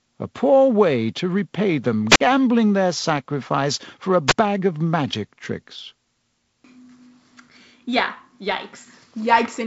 A poor way to repay them, gambling their sacrifice for a bag of magic tricks. Yeah, yikes. Yikes